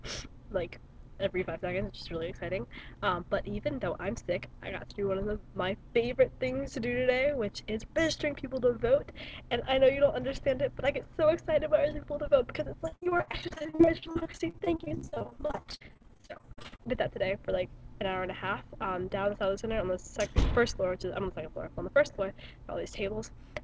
like, every five seconds, which is really exciting. Um, but even though I'm sick, I got to do one of the, my favorite things to do today, which is registering people to vote. And I know you don't understand it, but I get so excited about registering people to vote because it's like you are exercising your right to democracy. Thank you so much. So, did that today for like an hour and a half um, down the Sadler Center on the second, first floor, which is I'm on the second floor. On the first floor, all these tables,